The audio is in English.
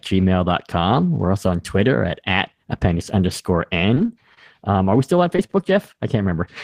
gmail.com. We're also on Twitter at, at appendix underscore N. Um, are we still on Facebook, Jeff? I can't remember.